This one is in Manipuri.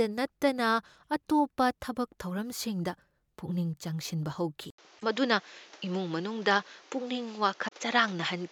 ꯅꯠꯇꯅ ꯑꯇꯣꯞꯄ ꯊꯕꯛ ꯊꯧꯔꯝꯁꯤꯡꯗ ꯄꯨꯛꯅꯤꯡ ꯆꯪꯁꯤꯟꯕ ꯍꯧꯈꯤ, ꯃꯗꯨꯅ ꯏꯃꯨꯡ ꯃꯅꯨꯡꯗ ꯄꯨꯛꯅꯤꯡ ꯋꯥꯈꯜ ꯆꯔꯥꯡꯅꯍꯟꯈꯤ꯫